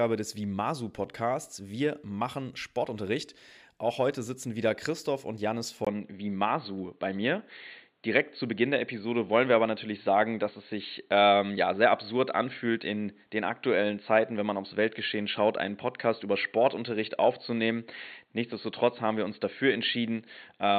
des Vimasu Podcasts. Wir machen Sportunterricht. Auch heute sitzen wieder Christoph und Janis von Vimasu bei mir. Direkt zu Beginn der Episode wollen wir aber natürlich sagen, dass es sich ähm, ja, sehr absurd anfühlt, in den aktuellen Zeiten, wenn man aufs Weltgeschehen schaut, einen Podcast über Sportunterricht aufzunehmen. Nichtsdestotrotz haben wir uns dafür entschieden